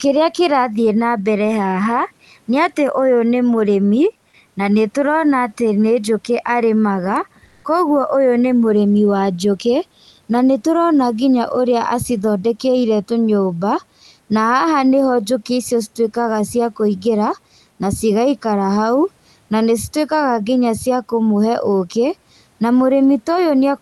kĩrĩa kĩrathiĩ na mbere haha, nĩ atĩ ũyũ nĩ mũrĩmi na nĩtũrona atĩ nĩ njũkĩ arĩmaga, kogũo ũyũ nĩ mũrimi wa njũkĩ na nĩ tũrona nginya ũrĩa acithondekeire tũnyũmba, na haha nĩho njũkĩ icio citwĩkaga cia kũingĩra na cigaikara hau, na nĩcitwĩkaga nginya ciakũmũhe ũkĩ, na mũrĩmi ta ũyũ